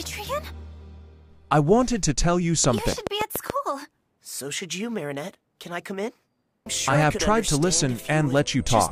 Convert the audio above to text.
Adrien? I wanted to tell you something. You should be at school. So should you, Marinette. Can I come in? Sure I have tried to listen and let you talk.